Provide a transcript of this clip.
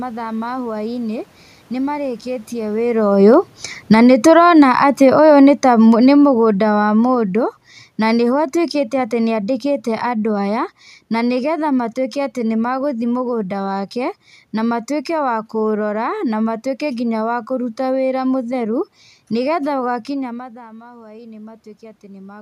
mathaa ma hwaĩ-inĩ nĩmarĩkĩtie wĩra ũyũ. Na nĩ tũrona atĩ ũyũ nĩ ta nĩ mũgũnda wa mũndũ. na nĩ ho atuĩkĩte atĩ nĩ andĩkĩte andũ aya nĩgetha matuĩke atĩ nĩmagũthiĩ mũgũnda wake na matuĩke wa kũũrora na matuĩke nginya wa kũruta wĩra mutheru, nĩgetha gwakinya mathaa ma hwaĩ-inĩ matuĩke